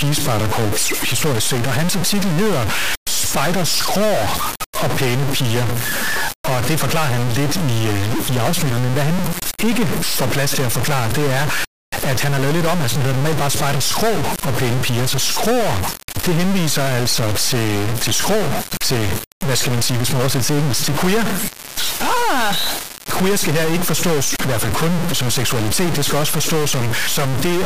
pigespejderkorps historisk set. Og hans artikel hedder Spejder skrår og pæne piger. Og det forklarer han lidt i, øh, i afsnittet, men hvad han ikke får plads til at forklare, det er, at han har lavet lidt om, altså den hedder normalt bare spejder skrå og pæne piger. Så skrår, det henviser altså til, til skrå, til, hvad skal man sige, hvis man oversætter til engelsk, til queer, Queer skal her ikke forstås, i hvert fald kun som seksualitet, det skal også forstås som, som det